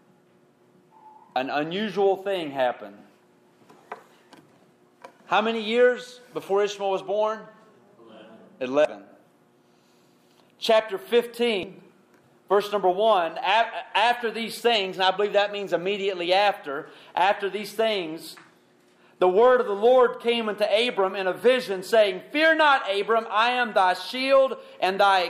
An unusual thing happened. How many years before Ishmael was born? 11. 11. Chapter 15 Verse number one, after these things, and I believe that means immediately after, after these things, the word of the Lord came unto Abram in a vision, saying, Fear not, Abram, I am thy shield and thy